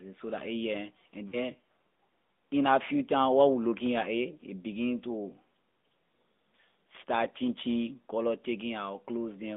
say so la a here and in la few time while we looking at a, a begin to start changing color taking our clothes them